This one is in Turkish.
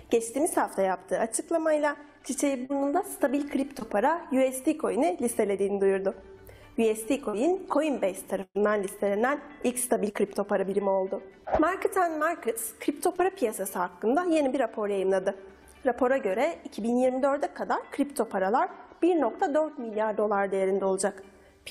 geçtiğimiz hafta yaptığı açıklamayla çiçeği burnunda stabil kripto para USD coin'i listelediğini duyurdu. USD Coin, Coinbase tarafından listelenen ilk stabil kripto para birimi oldu. Market and Markets, kripto para piyasası hakkında yeni bir rapor yayınladı. Rapora göre 2024'e kadar kripto paralar 1.4 milyar dolar değerinde olacak.